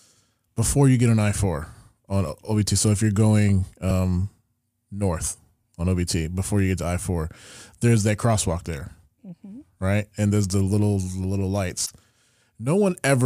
before you get an I four on OBT. So if you're going um, north on OBT before you get to I four, there's that crosswalk there, mm-hmm. right? And there's the little little lights. No one ever